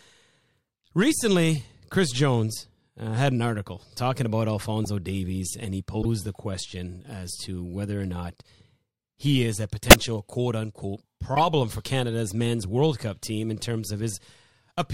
recently, Chris Jones uh, I had an article talking about Alphonso Davies, and he posed the question as to whether or not he is a potential quote unquote problem for Canada's men's World Cup team in terms of his